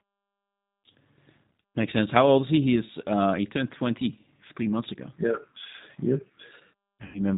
Makes sense. How old is he? He is uh, he turned twenty three months ago. Yep. Yep. I remembered.